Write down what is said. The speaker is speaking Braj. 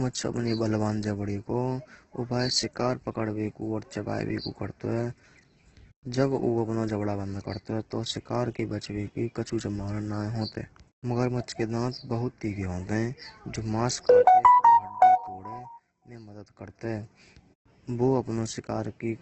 अपने बलवान जबड़े को उपाय सहकर पकड़ने को करता है। चबायवे को करता है। जब वा अपना जबड़ा बाहर निकालता है तो। शिकार के बचने के कुछ संभावनाएं न होत हैं। मगरमच्छ के दांत बहुत तीखे होत हैं। जो मांस का जोड़ में मदद करते हैं। बो अपने शिकार का